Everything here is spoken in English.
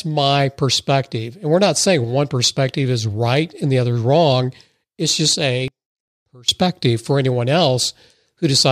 my perspective. And we're not saying one perspective is right and the other is wrong. It's just a perspective for anyone else who decides